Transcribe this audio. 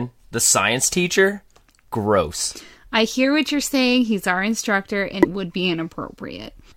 The science teacher? Gross. I hear what you're saying. He's our instructor, and would be inappropriate.